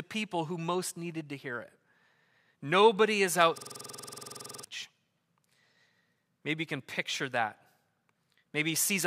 people who most needed to hear it. Nobody is outside reach. Maybe you can picture that. Maybe he sees